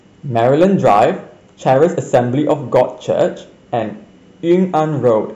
Maryland Drive Charis Assembly of God Church and Yung An Road